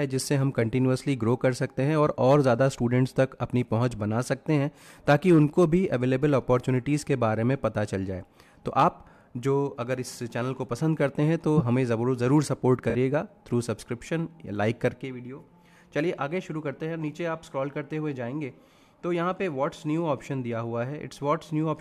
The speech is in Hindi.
जिससे हम कंटिन्यूसली ग्रो कर सकते हैं और और ज़्यादा स्टूडेंट्स तक अपनी पहुंच बना सकते हैं ताकि उनको भी अवेलेबल अपॉर्चुनिटीज़ के बारे में पता चल जाए तो आप जो अगर इस चैनल को पसंद करते हैं तो हमें ज़रूर ज़रूर सपोर्ट करिएगा थ्रू सब्सक्रिप्शन या लाइक करके वीडियो चलिए आगे शुरू करते हैं नीचे आप स्क्रॉल करते हुए जाएंगे तो यहाँ पे व्हाट्स न्यू ऑप्शन दिया हुआ है इट्स व्हाट्स न्यू ऑप्शन